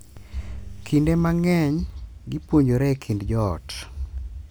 Kinde mang’eny, gipuonjore e kind joot.